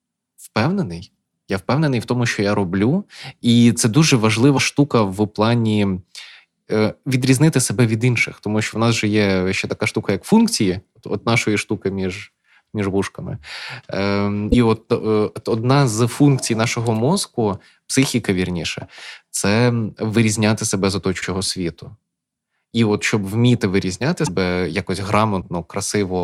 впевнений. Я впевнений в тому, що я роблю, і це дуже важлива штука в плані. Е, відрізнити себе від інших, тому що в нас же є ще така штука, як функції, от, от нашої штуки між між вушками. Ем, І от, е, от одна з функцій нашого мозку, психіка вірніше, це вирізняти себе з оточуючого світу. І от щоб вміти вирізняти себе якось грамотно, красиво